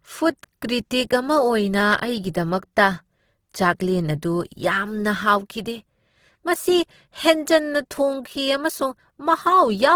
Food critic ꯑꯃ ꯑꯣꯏꯅ ꯑꯩꯒꯤꯗꯃꯛꯇ, ꯆꯥꯛꯂꯦꯟ ꯑꯗꯨ ꯌꯥꯝꯅ ꯍꯥꯎꯈꯤꯗꯦ ꯫ ꯃꯁꯤ ꯍꯦꯟꯖꯟꯅ ꯊꯣꯡꯈꯤ ꯑꯃꯁꯨꯡ ꯃꯍꯥꯎ